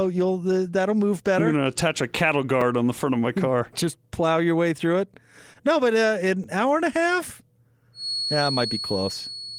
you'll that'll move better. I'm gonna attach a cattle guard on the front of my car. Just plow your way through it. No, but uh, an hour and a half. Yeah, it might be close. I,